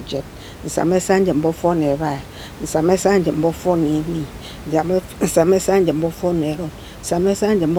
jit, nsam esa njim bofo na ebhae, nsam esa njim bofo na eni nsam esa njim bofo na erom, nsam esa njim